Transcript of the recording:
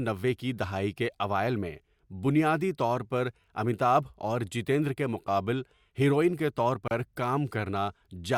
نوّے کی دہائی کے اوائل میں بنیادی طور پر امیتابھ اور جیتندر کے مقابل ہیروئن کے طور پر کام کرنا